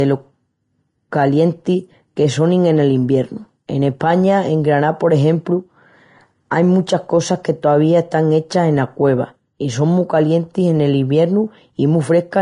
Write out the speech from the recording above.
delo calientis que sonin en el iviernu. En España, en Graná, por exempru, ain muchas casas que tovía están hechas ena cueva i son mu calientis en el iviernu i mu frescas